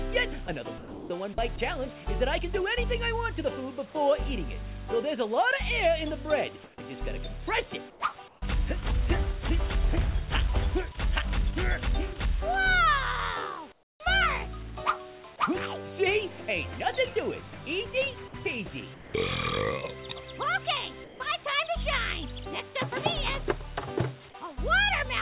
yet. Another rule of the one bite challenge is that I can do anything I want to the food before eating it. So there's a lot of air in the bread. I just gotta compress it. Wow! Smart! See? Ain't nothing to it. Easy peasy. Okay, my time to shine. Next up for me is a water